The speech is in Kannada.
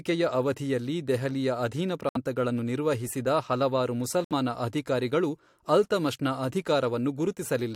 ಆಳ್ವಿಕೆಯ ಅವಧಿಯಲ್ಲಿ ದೆಹಲಿಯ ಅಧೀನಪ್ರಾಂತಗಳನ್ನು ನಿರ್ವಹಿಸಿದ ಹಲವಾರು ಮುಸಲ್ಮಾನ ಅಧಿಕಾರಿಗಳು, ಅಲ್ತಮಷ್ನ ಅಧಿಕಾರವನ್ನು ಗುರುತಿಸಲಿಲ್ಲ.